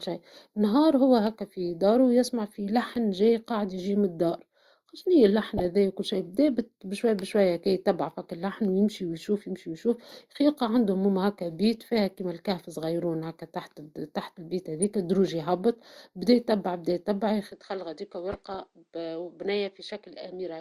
شي ، نهار هو هكا في دارو يسمع يسمع في لحن جا قاعد يجي من الدار شنيا اللحن هذا وكل شي بالقدا بالشوية بالشوية يتبع في هذاك اللحن يمشي ويشوف يمشي ويشوف يلقى عندهم هكا بيت فيها كهف صغيرونة تحت البيت هذيكا دروج يهبط بدى يتبع بدى يتبع يخي دخل غديكا ولقى بنية في شكل أميرة